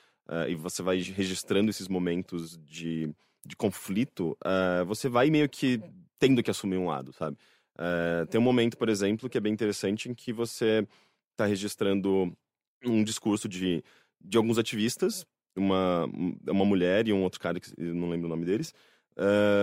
uh, e você vai registrando esses momentos de, de conflito, uh, você vai meio que tendo que assumir um lado, sabe? Eh, tem um momento, por exemplo, que é bem interessante em que você está registrando um discurso de, de alguns ativistas, uma, uma mulher e um outro cara, que não lembro o nome deles. Uh,